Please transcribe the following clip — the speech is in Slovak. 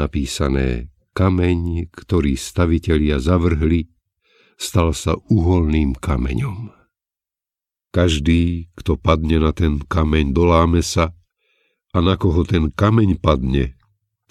napísané kameň, ktorý stavitelia zavrhli, stal sa uholným kameňom. Každý, kto padne na ten kameň, doláme sa a na koho ten kameň padne,